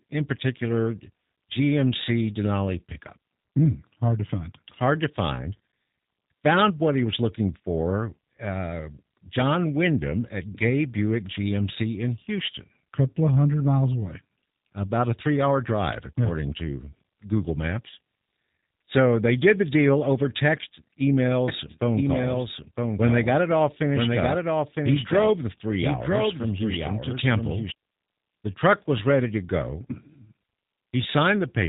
in particular, GMC Denali pickup. Mm, hard to find. Hard to find. Found what he was looking for. Uh, John Wyndham at Gay Buick GMC in Houston. A couple of hundred miles away. About a three-hour drive, according yeah. to Google Maps. So they did the deal over text, emails, phone calls. When they got it all finished up, he drove the three hours from Houston to Temple. The truck was ready to go. He signed the